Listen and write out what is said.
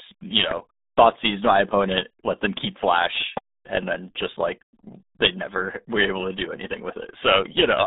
you know, Thoughtseized my opponent, let them keep flash and then just like they never were able to do anything with it. So, you know,